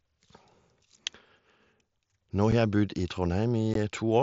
Nå har jeg bodd i Trondheim i to